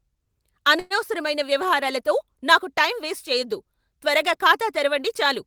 అనవసరమైన వ్యవహారాలతో నాకు టైం వేస్ట్ చెయ్యొద్దు. త్వరగా ఖాతా తెరవండి చాలు!